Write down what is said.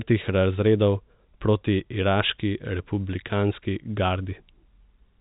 razredov proti iraški republikanski gardi!